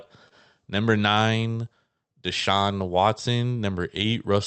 Number 9, Deshaun Watson. Number 8, Russell